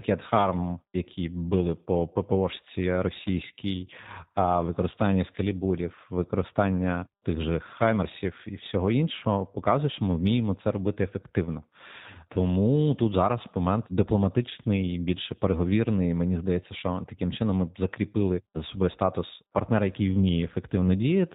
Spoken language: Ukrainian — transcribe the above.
ракет Харм, які били по ППОшці російській, використання скалібурів, використання тих же хаймерсів і всього іншого, показує, що ми вміємо це робити ефективно. Тому тут зараз момент дипломатичний, більше переговірний. Мені здається, що таким чином ми закріпили за собою статус партнера, який вміє ефективно діяти,